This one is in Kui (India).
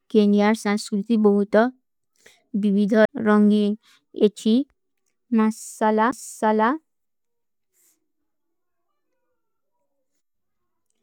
କେନିଯାର ସଂସ୍ଵୂତି ବହୁତ ବିଵିଧା ଏବଂଗ ରଂଗୀ ଏଚୀ ମାସଲା,